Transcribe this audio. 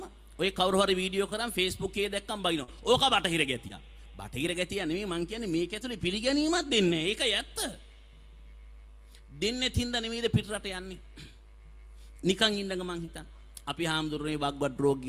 ඔය කවුරු හරි වීඩියෝ කරන් Facebook එකේ දැක්කම් බයිනවා. ඕක බටහිර ගැතියක්. බටහිර ගැතිය නෙමෙයි මං කියන්නේ මේක ඇතුලේ පිළිගැනීමක් දෙන්නේ. ඒක ඇත්ත. දෙන්නේ තින්ද නෙමෙයිද පිටරට යන්නේ. නිකන් ඉන්න ගමන් හිතන්න. අපි හාමුදුරනේ වග්බඩ් රෝගී